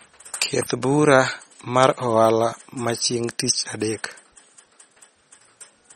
Keth bura mar ohala ma chieng'tich adek